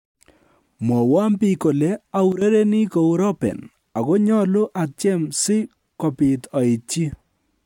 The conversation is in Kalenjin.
"Mwowon biik kole aurereni kou Robben, ago nyolu atyem si kobiit aityi."